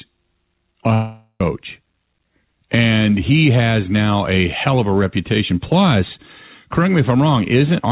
a coach, and he has now a hell of a reputation. Plus, correct me if I'm wrong, isn't